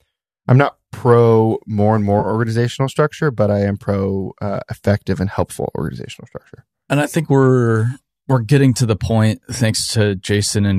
I'm not pro more and more organizational structure, but I am pro uh, effective and helpful organizational structure. And I think we're we're getting to the point, thanks to Jason and